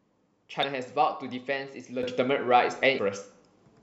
China has vowed to defends its legitimate rights and interests